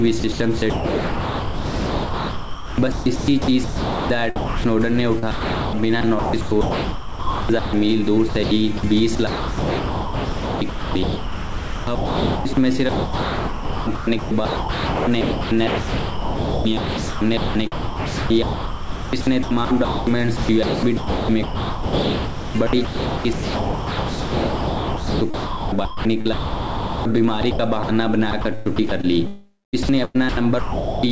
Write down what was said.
भी सिस्टम से data copy कर सकता था बस इसी चीज़ का फ़ायदा एडवर्ड स्नोडन ने उठाया और बिना नोटिस हुए 5000 मील दूर से ही 20 लाख से ज़्यादा फाइल्स कॉपी कर ली हवाई ऑफिस में सिर्फ चार हफ्ते काम करने के बाद एडवर्ड ने एनएसए के करतूत दुनिया के सामने लाने का फैसला किया इसने तमाम डॉक्यूमेंट्स यूएसबी ड्राइव में कॉपी किए बड़ी चलाकी से वो ड्राइव सिक्योरिटी गार्ड से छुपा कर बाहर निकला और बीमारी का बहाना बनाकर छुट्टी कर ली इसने अपना नंबर ऑफ